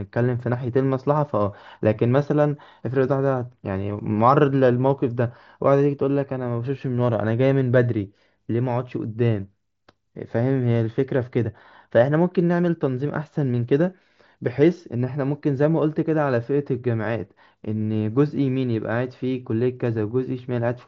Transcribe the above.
هنتكلم في ناحية المصلحة فاه لكن مثلا افرض واحدة يعني معرض للموقف ده واحدة تيجي تقول لك انا ما بشوفش من ورا انا جايه من بدري ليه ما اقعدش قدام فاهم هي الفكرة في كده فاحنا ممكن نعمل تنظيم احسن من كده بحيث ان احنا ممكن زي ما قلت كده على فئة الجامعات ان جزء يمين يبقى قاعد فيه كلية كذا وجزء شمال قاعد في